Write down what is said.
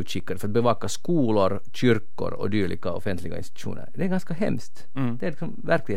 utskickade för att bevaka skolor, kyrkor och dylika offentliga institutioner. Det är ganska hemskt. Mm. Det är liksom verkligheten